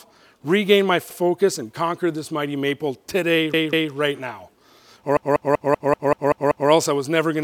regain my focus, and conquer this mighty maple today, right now, or else I was never going